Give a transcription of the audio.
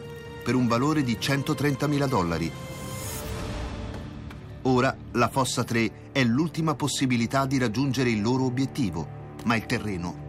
per un valore di 130.000 dollari. Ora la fossa 3 è l'ultima possibilità di raggiungere il loro obiettivo, ma il terreno